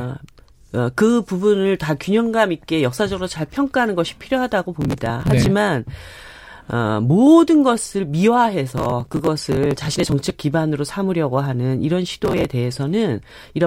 아, 어, 그 부분을 다 균형감 있게 역사적으로 잘 평가하는 것이 필요하다고 봅니다. 네. 하지만 네. 어, 모든 것을 미화해서 그것을 자신의 정책 기반으로 삼으려고 하는 이런 시도에 대해서는 이런